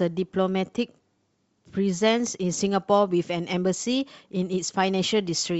a diplomatic presence in Singapore with an embassy in its financial district